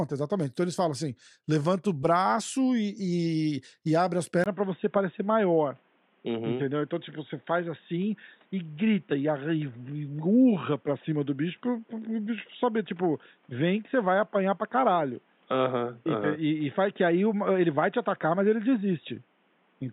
exatamente. Então eles falam assim: levanta o braço e, e, e abre as pernas para você parecer maior. Uhum. Entendeu? Então, tipo, você faz assim e grita e, e urra pra cima do bicho pro, pro, bicho saber, tipo, vem que você vai apanhar pra caralho. Uhum, e, uhum. E, e, faz que aí ele vai te atacar, mas ele desiste.